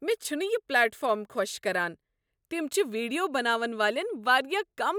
مےٚ چھنہٕ یہ پلیٹ فارم خوش كران تم چھ ویڈیو بناون والین واریاہ کم